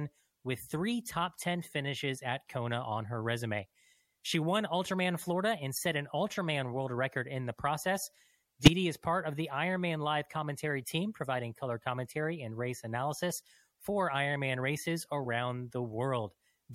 with three top 10 finishes at Kona on her resume. She won Ultraman Florida and set an Ultraman world record in the process. Dee is part of the Ironman Live commentary team, providing color commentary and race analysis for Ironman races around the world.